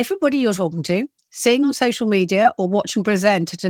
everybody you're talking to, seeing on social media or watching present at a